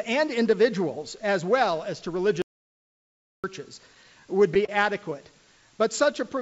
and individuals, as well as to religious churches, would be adequate. But such a